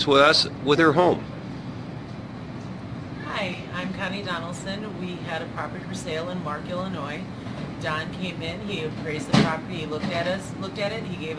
with us with her home. Hi, I'm Connie Donelson. We had a property for sale in Mark, Illinois. Don came in, he appraised the property, he looked at us, looked at it, he gave